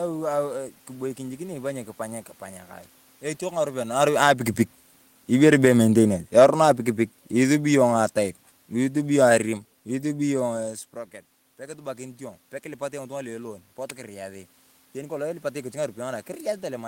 jik ibokin ni ipanye kipany ekas iteno ng'aropeyae apikpik ibere bee meiteinas, erono apikpik isubi yong atair, isubi yong arim, isubi yong isipuroket, pee kisubakit yong, be kilipat yong ng'itung'a lu elon, poot kirikasi, teni kolong ilipat yong, kiriasi